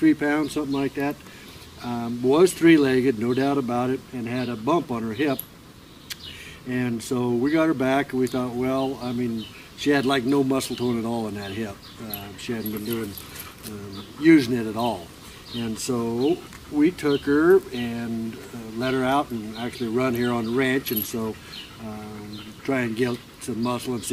pounds, something like that. Um, was three-legged, no doubt about it, and had a bump on her hip and so we got her back and we thought, well, I mean, she had like no muscle tone at all in that hip. Uh, she hadn't been doing, um, using it at all. And so we took her and uh, let her out and actually run here on the ranch. And so um, try and get some muscle and see